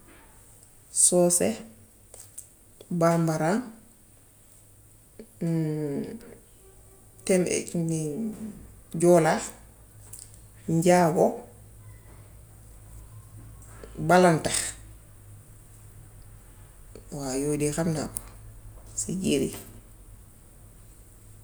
soose, bàmbara, ten age, mu ngi joolaa, njaago, balanta, waaw yooy de xam naa ko si giir yi.